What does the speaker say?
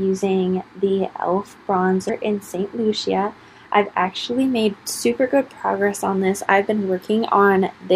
using the e.l.f. bronzer in St. Lucia. I've actually made super good progress on this. I've been working on